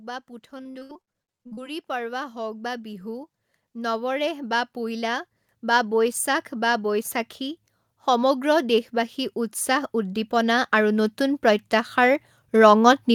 বা পুথণ্ডু, গুড়ি পড়ৱা হওক বা বিহু, নৱৰেহ’ব া পোইলা, বা বৈশাখ বা বৈইসাখি সমগ্ৰ দেশবাসী উৎসাহ, উদ্দীপনা আৰু নতুন প্ৰত্যাশাৰ ৰঙত